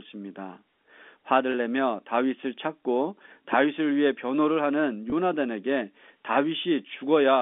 못하였습니다. 화를 내며 다윗을 찾고 다윗을 위해 변호를 하는 요나단에게 다윗이 죽어야